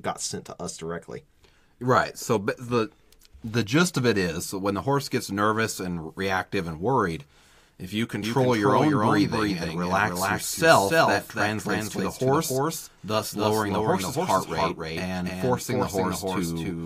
got sent to us directly. Right. So the the gist of it is when the horse gets nervous and reactive and worried, if you control your own breathing and relax yourself, that translates to the horse thus lowering the horse's heart rate and forcing the horse to